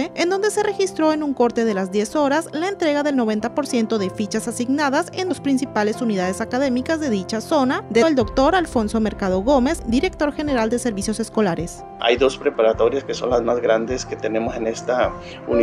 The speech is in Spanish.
en donde se registró en un corte de las 10 horas la entrega del 90% de fichas asignadas en dos principales unidades académicas de dicha zona, detalló el doctor Alfonso Mercado Gómez, director general de Servicios Escolares. Hay dos preparatorias que son las más grandes que tenemos en esta unidad